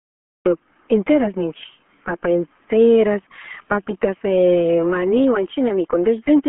papas con, enterashta ninchik, papa enteras papitas maninwan chinami mikuni derepente